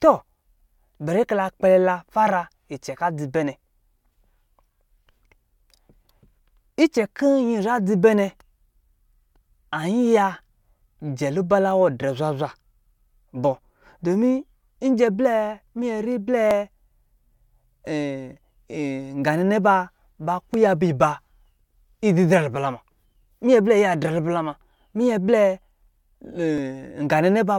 To, bɛri kila kpɛlɛ la fara icɛ ka dzi bɛ nɛ. Icɛ kɔ̄ nyinyra dzi bɛ nɛ, an yiya jɛ lubala wɔ drɛ zwazwa bɔ, dɔmin njɛ blɛ minyera blɛ nga nɛnɛ ba, ba kuya bi ba ididrɛ lubala ma. Minyɛ blɛ iya drɛ lubala ma. Minyɛ blɛ nga nɛnɛ ba,